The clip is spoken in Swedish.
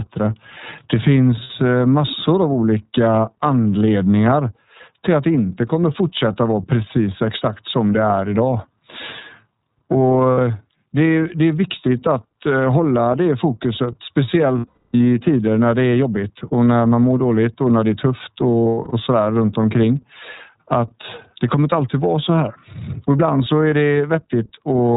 bättre. Det finns eh, massor av olika anledningar till att det inte kommer fortsätta vara precis exakt som det är idag. Och eh, det är, det är viktigt att eh, hålla det fokuset, speciellt i tider när det är jobbigt och när man mår dåligt och när det är tufft och, och så där runt omkring. Att det kommer inte alltid vara så här. Och ibland så är det vettigt att